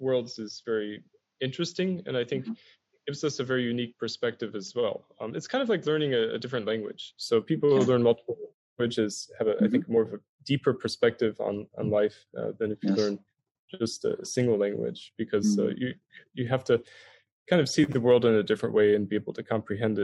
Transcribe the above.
worlds is very interesting, and I think mm-hmm. gives us a very unique perspective as well. Um, it's kind of like learning a, a different language. So people yeah. who learn multiple languages have, a, mm-hmm. I think, more of a deeper perspective on on life uh, than if you yes. learn just a single language because uh, mm-hmm. you you have to kind of see the world in a different way and be able to comprehend